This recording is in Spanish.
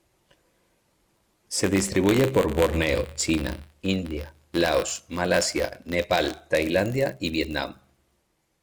Se distribuye por Borneo, China, India, Laos, Malasia, Nepal, Tailandia y Vietnam.